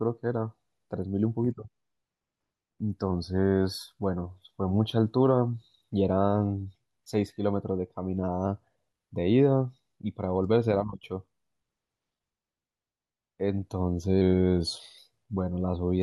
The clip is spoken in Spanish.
creo que era, 3.000 y un poquito. Entonces, bueno, fue mucha altura y eran 6 kilómetros de caminada de ida y para volverse eran 8. Entonces, bueno, la